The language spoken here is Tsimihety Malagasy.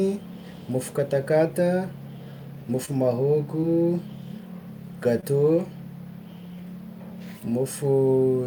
mofo katakata, mofo mahôgo, gateau, mofo